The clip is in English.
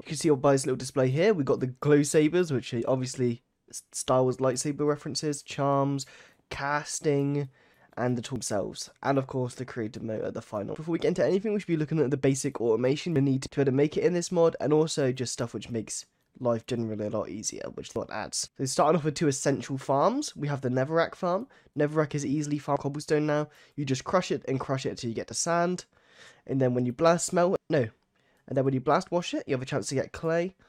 You can see our buy's little display here. We've got the glow sabers, which are obviously Star Wars lightsaber references, charms, casting, and the tools themselves. And of course the creative motor at the final. Before we get into anything, we should be looking at the basic automation to need to be able to make it in this mod, and also just stuff which makes life generally a lot easier, which mod adds. So starting off with two essential farms, we have the Netherrack farm. Netherrack is easily farmed cobblestone now. You just crush it and crush it until you get to sand. And then when you blast smelt no. And then when you blast wash it, you have a chance to get clay.